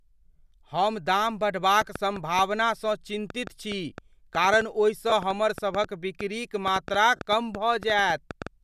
हम दाम बढ़बाक सम्भावनासँ चिन्तित छी कारण ओहि सँ हमरसभक बिकरी क मात्रा कम भऽ जायत।